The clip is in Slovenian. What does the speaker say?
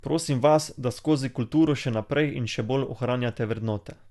Prosim vas, da skozi kulturo še naprej in še bolj ohranjate vrednote.